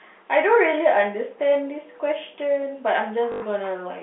I don't really understand these question but I'm just gonna like